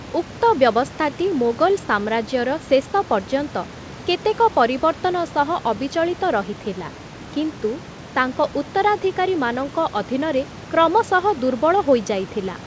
ଉକ୍ତ ବ୍ୟବସ୍ଥାଟି ମୋଗଲ ସାମ୍ରାଜ୍ୟର ଶେଷ ପର୍ଯ୍ୟନ୍ତ କେତେକ ପରିବର୍ତ୍ତନ ସହ ଅବିଚଳିତ ରହିଥିଲା, କିନ୍ତୁ ତାଙ୍କ ଉତ୍ତରାଧିକାରୀମାନଙ୍କ ଅଧୀନରେ କ୍ରମଶଃ ଦୁର୍ବଳ ହୋଇଯାଇଥିଲା